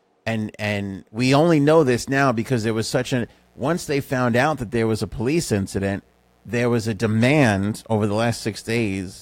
and and we only know this now because there was such a once they found out that there was a police incident, there was a demand over the last six days